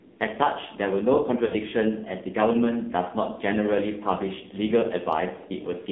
as such there was no contradiction as the government does not generally publish legal advice it was